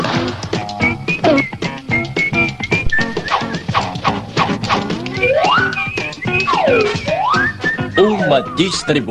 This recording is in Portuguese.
Uma distribuição